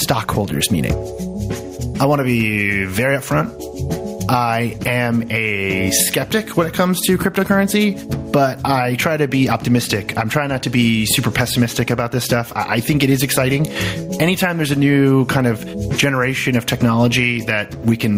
stockholders meeting. I want to be very upfront. I am a skeptic when it comes to cryptocurrency, but I try to be optimistic. I'm trying not to be super pessimistic about this stuff. I, think it is exciting. Anytime there's a new kind of generation of technology that we can